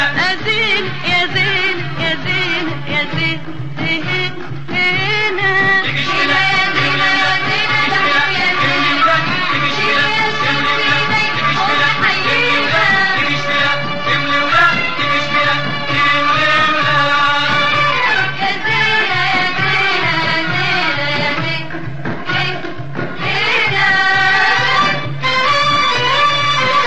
ولا